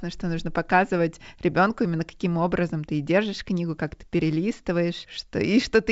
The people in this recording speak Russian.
что нужно показывать ребенку именно каким образом ты держишь книгу, как ты перелистываешь, что и что ты